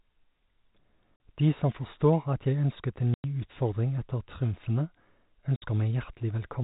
De som forstår at jeg ønsket en utfordring etter triumfene, ønsker meg hjertelig velkommen.